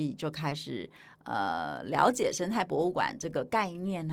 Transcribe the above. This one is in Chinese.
以就开始呃了解生态博物馆这个概念